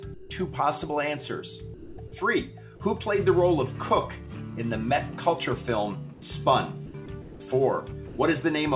Two possible answers. Three, who played the role of Cook in the meth culture film Spun? Four, what is the name